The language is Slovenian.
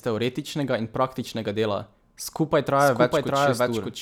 teoretičnega in praktičnega dela, skupaj traja več kot šest ur.